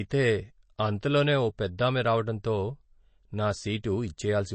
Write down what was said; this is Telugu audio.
అయితే అంతలోనే ఓ పెద్దామె రావడంతో నా సీటు ఇచ్చెయ్యాల్సి